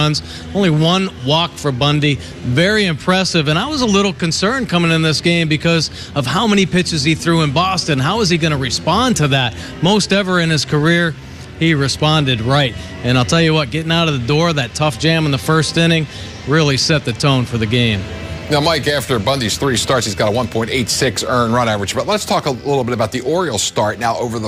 runs, only one walk for Bundy. Very impressive. And I was a little concerned coming in this game because of how many pitches he threw in Boston. How is he going to respond to that? Most ever in his career, he responded right. And I'll tell you what, getting out of the door, that tough jam in the first inning really set the tone for the game. Now, Mike, after Bundy's three starts, he's got a 1.86 earned run average. But let's talk a little bit about the Orioles' start now over the